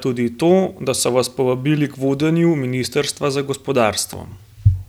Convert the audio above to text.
tudi to, da so vas povabili k vodenju ministrstva za gospodarstvo?